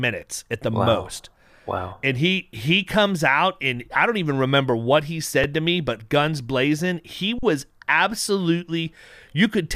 minutes at the wow. most. Wow. And he he comes out and I don't even remember what he said to me, but guns blazing, he was absolutely you could